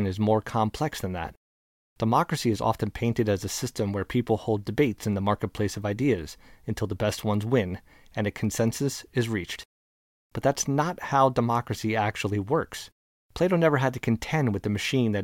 is more complex than that. Democracy is often painted as a system where people hold debates in the marketplace of ideas until the best ones win and a consensus is reached. But that's not how democracy actually works. Plato never had to contend with the machine that